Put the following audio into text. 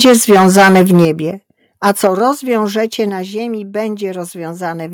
związane w niebie, a co rozwiążecie na ziemi, będzie rozwiązane w